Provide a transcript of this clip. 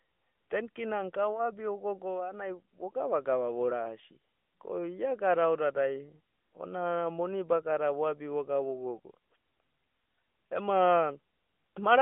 ten kina na ka oabia agogova a'ana ai vogavagava vo ra'asi ko ia agada aodadai ona a'anana moni bagada voabi voga vogogo. Ema